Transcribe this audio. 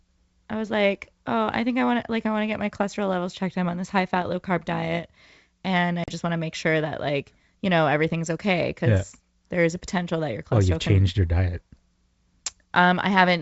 I was like, "Oh, I think I want to like I want to get my cholesterol levels checked. I'm on this high fat low carb diet and I just want to make sure that like, you know, everything's okay cuz yeah. there is a potential that your oh, cholesterol Oh, you've can... changed your diet. Um I haven't